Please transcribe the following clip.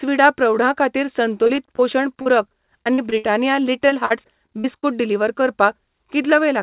Maxvida प्रौढां खातीर संतुलित पोशण पूरक आनी Britannia little hearts biscuit deliver करपाक कितलो वेळ